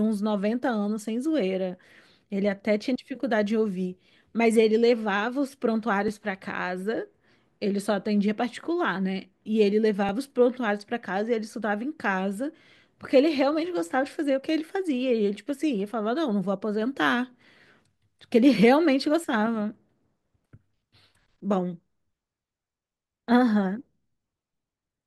uns 90 anos, sem zoeira. Ele até tinha dificuldade de ouvir, mas ele levava os prontuários para casa. Ele só atendia particular, né? E ele levava os prontuários para casa e ele estudava em casa, porque ele realmente gostava de fazer o que ele fazia. E ele, tipo assim, ele falava: "Não, não vou aposentar", porque ele realmente gostava. Bom, aham.